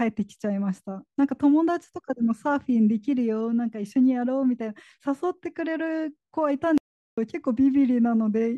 ってきちゃいました。なんか友達とかでもサーフィンできるよ、なんか一緒にやろうみたいな、誘ってくれる子はいたん結構ビビリなので、